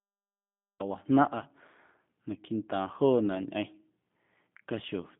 wajnaⁿꞌa naquiiꞌntaaⁿ joonaꞌ ñꞌeⁿ caxo